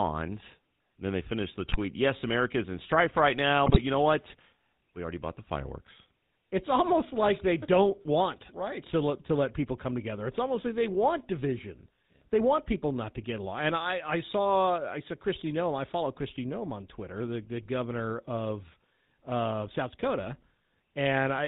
bond. And then they finished the tweet. Yes, America is in strife right now, but you know what? We already bought the fireworks. It's almost like they don't want right to to let people come together. It's almost like they want division they want people not to get along. And I, I saw I saw Kristi Noem. I follow Kristi Noem on Twitter, the, the governor of uh, South Dakota. And I,